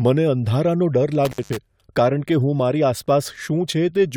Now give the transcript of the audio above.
મને અંધારાનો ડર લાગે કારણ કે હું મારી આસપાસ શું છે તે